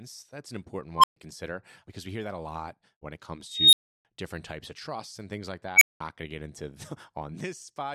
that's an important consider because we hear that a lot when it comes different types of trusts and things like that. not going to get into the, on this